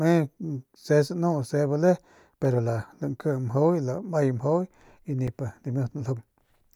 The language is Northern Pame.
lame se sanu se bale pero lankiji mjau lamay mjau y nipa dimiut nljung.